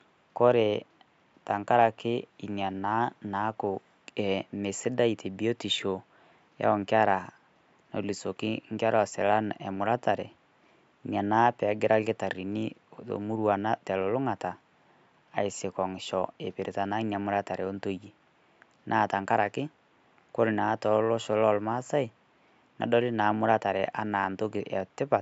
Kore tang'araki enia naa naaku ee mesidai te biotisho o nkeraa nulusiake nkerra osilan emuratare. Enia naa pee egira lkitaarini emurrua ana te tololung'ata asikong'ushoo epiirita naa enia muratare e ntoiyee, naa tang'araki kore naa tolosho lo maasai nedooli naa muratare ena ntoki etipaat